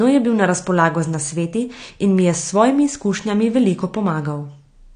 je bil na razpolago z nasveti in mi je s svojimi izkušnjami veliko pomagal.